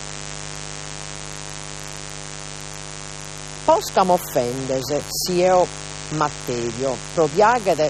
Posca mi offendes si eo mi attedio, pro piaghere